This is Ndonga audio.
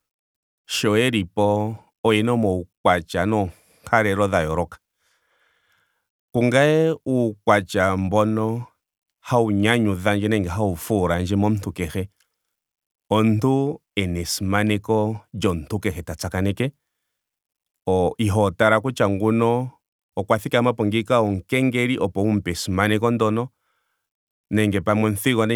sho yelipo oyena omaukwatya noonkalelo dha yooloka. Kungame uukwatya mbono hawu nyanyudha ndje nenge hau fuula ndje momuntu kehe omunru ena esimaneko lyomuntu kehe ta tsakaneke. O- ihoo tala kutya nguno okwa thikamapo ngeyi omukengeli opo wumu pe esimaneko ndono nenge. Nenge pamwe omuthigona